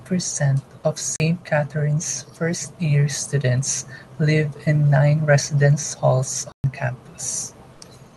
percent of Saint Catherine's first-year students live in nine residence halls on campus.